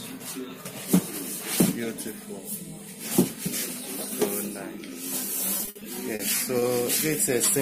Beautiful. So nice. Yes, so it's a